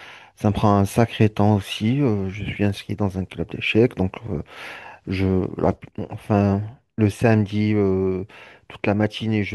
ça me prend un sacré temps aussi. euh, je suis inscrit dans un club d'échecs, donc euh, Je, la- enfin, le samedi, euh, toute la matinée, je